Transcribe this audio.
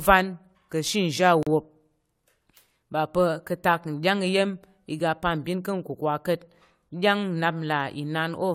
ovan ka̱she nzhi awop ɓa pa̱ ka̱ atak ɗyang iya̱m iga apambin ka̱ kukwa ka̱t nɗyang nnap là inan